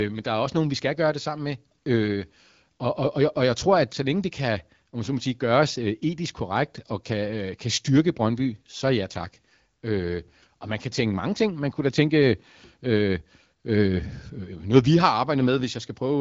men der er også nogen, vi skal gøre det sammen med. Øh, og, og, og, jeg, og jeg tror, at så længe det kan om man så må sige, gøres øh, etisk korrekt og kan, øh, kan styrke Brøndby, så ja tak. Øh, og man kan tænke mange ting. Man kunne da tænke øh, øh, noget, vi har arbejdet med, hvis jeg skal prøve